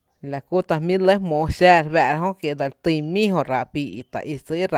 la kú tá jmíí’ lɇ jmóó xⱥⱥ re fáá’ra, dseli tyn bá míí jö ráá’ píí i ta í sýý